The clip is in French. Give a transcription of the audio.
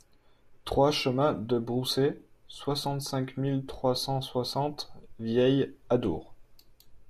trois chemin de Brousset, soixante-cinq mille trois cent soixante Vielle-Adour